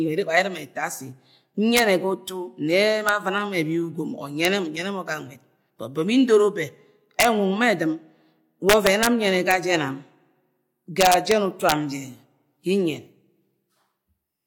nyene ga utu nẹ emo avɨ̃na mhe ẹbr ugom but nyene mo ga nwed but be mudono be enwu ma edɨ̃m wa oven ye nam nyene ga jen ani ga jen utu am je ie nyen.